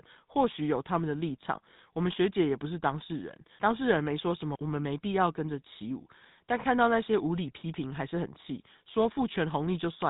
或许有他们的立场。我们学姐也不是当事人，当事人没说什么，我们没必要跟着起舞。但看到那些无理批评还是很气，说父权红利就算